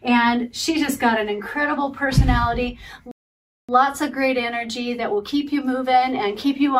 And she just got an incredible personality, lots of great energy that will keep you moving and keep you